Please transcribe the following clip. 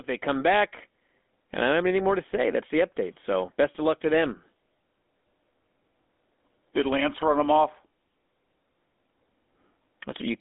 if they come back. And I don't have anything more to say. That's the update. So best of luck to them. Did Lance run them off? That's what you